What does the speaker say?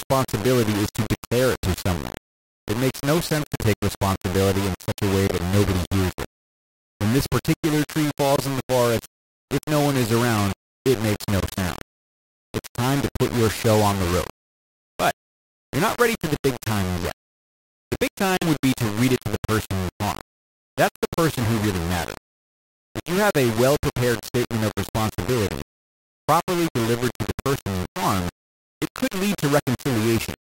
responsibility is to declare it to someone, it makes no sense to take responsibility in such a way that nobody hears it. When this particular tree falls in the forest, if no one is around, it makes no sound. It's time to put your show on the road. But you're not ready for the big time yet. The big time would be to read it to the person you harmed. That's the person who really matters. If you have a well prepared statement of responsibility, properly delivered to the person you harmed, it could lead to reconciliation